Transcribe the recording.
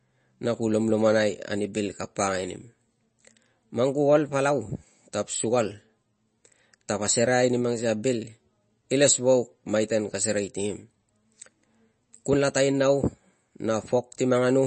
na ku lomlomonai ani bil ka pakangai nim. Man ku ol palau tab sukal, tab asereai ni mang sikei a bil, ilesvauk maiten ka serei tingim. Kunla tainau na pok ti manganu,